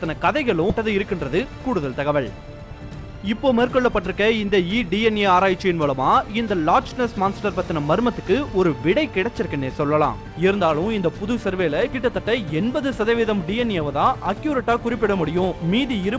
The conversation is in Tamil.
பத்தின கதைகளும் ஏகப்பட்டது இருக்கின்றது கூடுதல் தகவல் இப்போ மேற்கொள்ளப்பட்டிருக்க இந்த இ e டிஎன்ஏ ஆராய்ச்சியின் மூலமா இந்த லார்ஜ்னஸ் மான்ஸ்டர் பத்தின மர்மத்துக்கு ஒரு விடை கிடைச்சிருக்குன்னு சொல்லலாம் இருந்தாலும் இந்த புது சர்வேல கிட்டத்தட்ட எண்பது சதவீதம் டிஎன்ஏவை தான் அக்யூரட்டா குறிப்பிட முடியும் மீதி